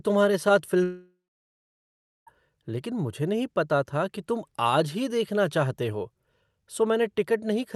तुम्हारे साथ फ़िल्म लेकिन मुझे नहीं पता था कि तुम आज ही देखना चाहते हो, सो मैंने टिकट नहीं